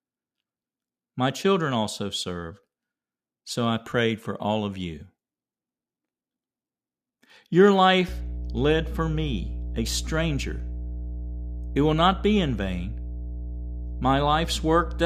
My children also served, so I prayed for all of you. Your life led for me, a stranger. It will not be in vain my life's work